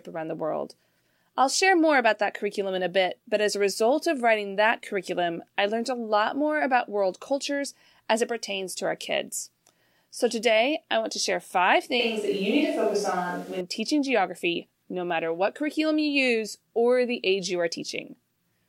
Around the World I'll share more about that curriculum in a bit, but as a result of writing that curriculum, I learned a lot more about world cultures as it pertains to our kids. So today, I want to share five things that you need to focus on when teaching geography, no matter what curriculum you use or the age you are teaching.